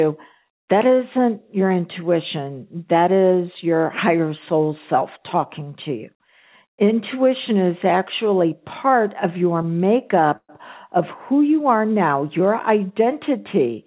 That isn't your intuition. That is your higher soul self talking to you. Intuition is actually part of your makeup of who you are now, your identity